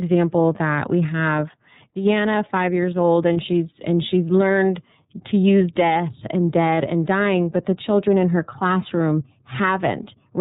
example, that we have Deanna, five years old, and she's and she's learned to use death and dead and dying, but the children in her classroom haven't